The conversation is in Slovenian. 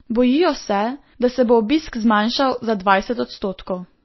Bojijo se, da se bo obisk zmanjšal za dvajset odstotkov.